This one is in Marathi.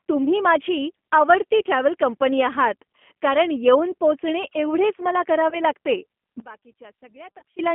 तुम्ही माझी आवडती ट्रॅव्हल कंपनी आहात कारण येऊन पोचणे एवढेच मला करावे लागते. बाकीच्या सगळ्या तपशिलांची